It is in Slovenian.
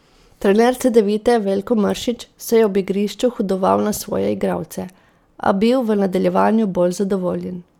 Trener Cedevite Veljko Mršić se je ob igrišču hudoval na svoje igralce, a bil v nadaljevanju bolj zadovoljen.